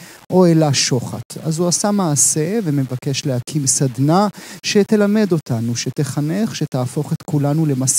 או אלה שוחט. אז הוא עשה מעשה ומבקש להקים סדנה שתלמד אותנו, שתחנך, שתהפוך את כולנו